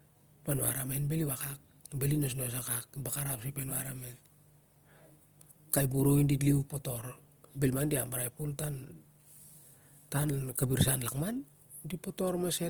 ep environment be i akak bel i nosnos akak i bakarap ep environment kai boroi dit lin potor bel ma di ambrai pol tau milau di potor masen